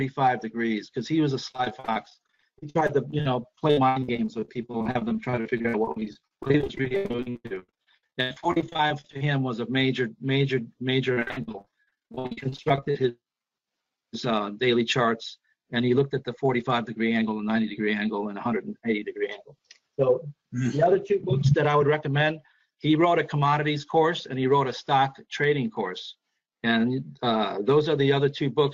45 Degrees," because he was a sly fox. He tried to, you know, play mind games with people and have them try to figure out what he's what he was really alluding to. And 45 to him was a major, major, major angle when he constructed his, his uh, daily charts and he looked at the 45 degree angle, and 90 degree angle, and 180 degree angle. So hmm. the other two books that I would recommend, he wrote a commodities course and he wrote a stock trading course. And uh, those are the other two books